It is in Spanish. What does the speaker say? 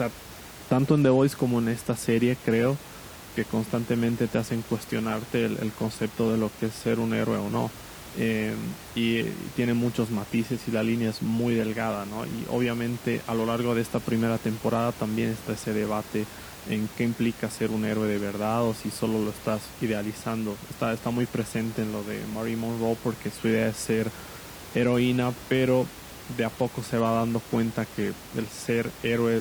sea, tanto en The Voice como en esta serie, creo, que constantemente te hacen cuestionarte el, concepto de lo que es ser un héroe o no. Em, y, tiene muchos matices y la línea es muy delgada, ¿no? Y obviamente a lo largo de esta primera temporada también está ese debate en qué implica ser un héroe de verdad o si solo lo estás idealizando. Está, está muy presente en lo de Marie Monroe porque su idea es ser heroína, pero de a poco se va dando cuenta que el ser héroe,